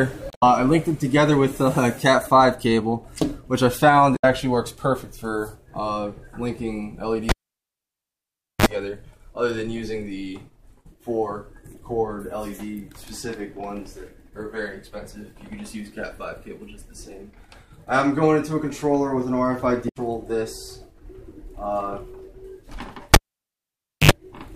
Uh, I linked them together with a Cat5 cable, which I found actually works perfect for uh, linking LED together, other than using the four cord LED specific ones that are very expensive. You can just use Cat5 cable just the same. I'm going into a controller with an RFID control this uh,